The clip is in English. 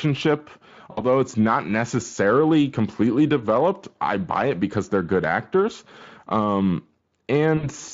relationship, although it's not necessarily completely developed, I buy it because they're good actors. Um, and